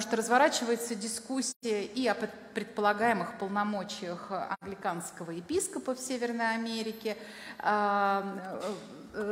что разворачивается дискуссия и о предполагаемых полномочиях англиканского епископа в Северной Америке, а,